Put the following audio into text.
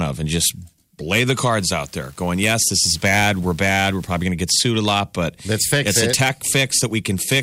of and just lay the cards out there going, yes, this is bad. We're bad. We're probably going to get sued a lot, but let's fix it's it. a tech fix that we can fix